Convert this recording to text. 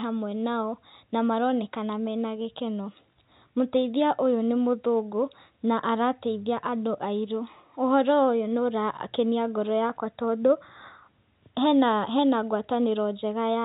hamwe nao, na maronekana mena gĩkeno. Mũteithia ũyũ nĩ mũthũngũ, na arateithia andũ airũ. Ũhoro ũyũ nĩ ũrakenia ngoro yakwa tondũ, hena hena ngwatanĩro njega ya